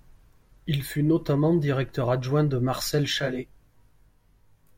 Il fut notamment directeur adjoint de Marcel Chalet.